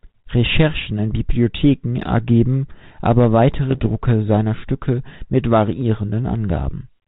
Recherchen in Bibliotheken ergeben aber weitere Drucke seiner Stücke mit variierenden Angaben.